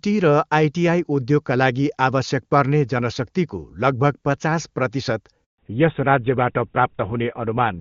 र आइटिआई उद्योगका लागि आवश्यक पर्ने जनशक्तिको लगभग पचास प्रतिशत यस राज्यबाट प्राप्त हुने अनुमान